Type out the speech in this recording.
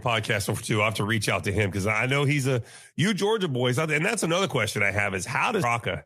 podcast for two. I have to reach out to him because I know he's a you Georgia boys. And that's another question I have is how does Straka